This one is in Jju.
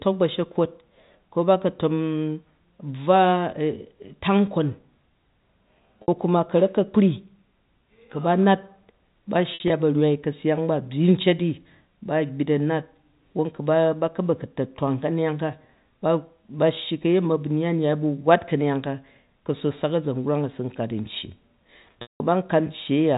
tok ba̱shek kwot ko ba ka tom buwa tang nkon ko kuma ka̱rak ka̱kpri, ku̱ ba nat bas shya ba̱rywai ka̱seyang ba a̱ byi, neet ni ba gbyit a̱ nat, ku̱ ba lka ba̱ta̱twang ka̱neyang ka ba, ba shyi ka̱yemi a ba̱ nyai-u nyai a bu̱ wat ka̱neyang ka a̱ ka sook a̱ sak a̱zangurang a̱ su nkat ncci, to ku̱ ba nkat ncci aya